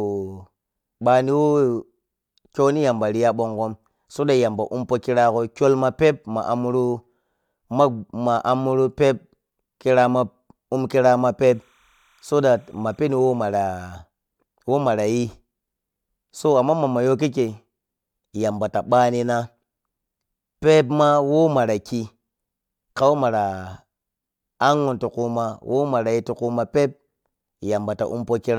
bannowo khoni yamba riya mbongon so dat yamba umpo kirago kholma pep ma ammuru ma, ma ammuru pep kira ma um kirama pep so dat ma penni whe mara whe marayi so ma mayo kikkei yamba ta banina pepma who mara khi ka who mara anyhon ti kuma who marayi ta kuma pep yamba ta um